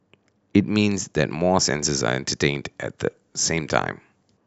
it means that more senses are entertained at the same time